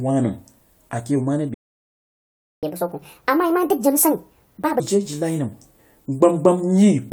bəg nah nam ake yau more be sadu lwh. Ama imu dəg jena nsani ba gbamgbam ba bəg jiri a jinai nam mgba gbam nulba